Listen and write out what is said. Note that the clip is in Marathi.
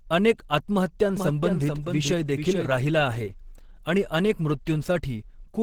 अनेक आत्महत्यांसंबंधित विषय देखील राहिला आहे आणि अनेक मृत्यूंसाठी